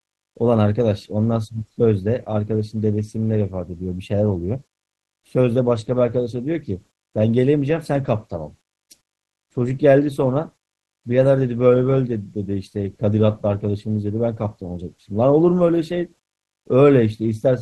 olan arkadaş ondan sonra sözde arkadaşın dedesinin de vefat ediyor. Bir şeyler oluyor. Sözde başka bir arkadaşa diyor ki ben gelemeyeceğim sen kaptan ol. Çocuk geldi sonra birader dedi böyle böyle dedi, dedi işte Kadir adlı arkadaşımız dedi ben kaptan olacakmışım. Lan olur mu öyle şey? Öyle işte istersen